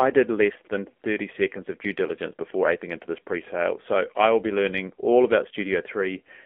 I did less than 30 seconds of due diligence before aping into this pre sale, so I will be learning all about Studio 3